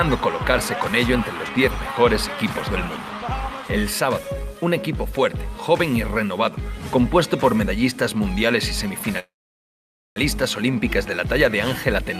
colocarse con ello entre los 10 mejores equipos del mundo. El sábado, un equipo fuerte, joven y renovado, compuesto por medallistas mundiales y semifinalistas olímpicas de la talla de Ángela